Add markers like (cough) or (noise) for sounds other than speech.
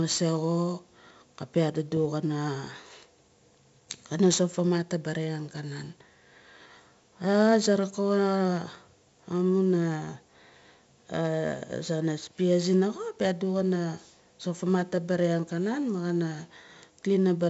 maase xo piihat adu ana ana zop famat abere ang kanan. A saraak xo a amun (hesitation) azaan a spear zinaa xo piihat xana zo faama abere ang ka naan ma xana klin abere